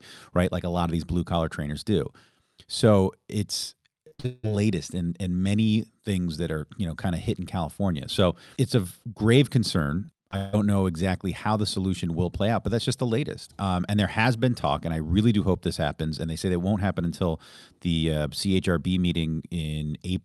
right? Like a lot of these blue collar trainers do. So it's just the latest and many things that are you know kind of hit in California. So it's of grave concern, I don't know exactly how the solution will play out, but that's just the latest. Um, and there has been talk, and I really do hope this happens. And they say it won't happen until the uh, CHRB meeting in